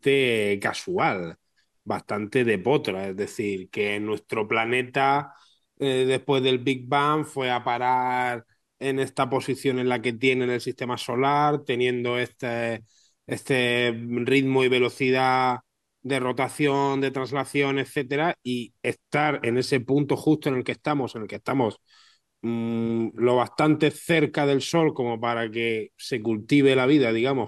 casual, bastante de potra. Es decir, que nuestro planeta, eh, después del Big Bang, fue a parar en esta posición en la que tiene en el sistema solar, teniendo este, este ritmo y velocidad de rotación, de traslación, etcétera, y estar en ese punto justo en el que estamos, en el que estamos mmm, lo bastante cerca del sol como para que se cultive la vida, digamos,